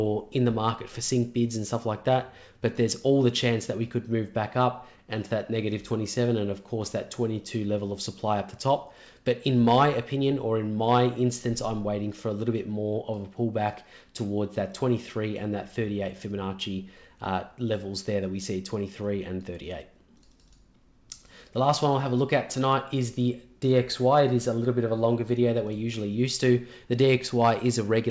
you're in the market for sink bids and stuff like that. But there's all the chance that we could move back up and to that negative 27 and of course that 22 level of supply up the top. But in my opinion or in my instance, I'm waiting for a little bit more of a pullback towards that 23 and that 38 Fibonacci uh, levels there that we see 23 and 38. The last one we'll have a look at tonight is the DXY. It is a little bit of a longer video that we're usually used to. The DXY is a